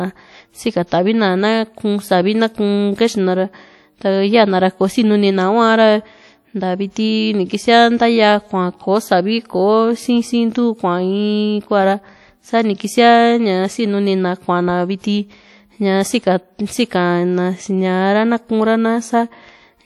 sika tavi na na kuu´n savi na kuu´n katyina ra yaa na ra kò´o sinuni na kua ra nta viti ni kisia ntaa ya kua kòp o savi kò´o sii sii ntuu kua in kuara sani kisia sinuni na kua´na viti ñaa sika´n sika na ña´ra na kuu´n ra na´sa